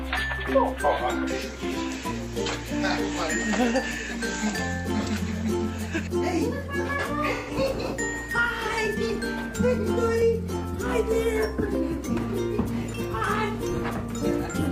Hey! Hi! buddy! Hi there! Hi!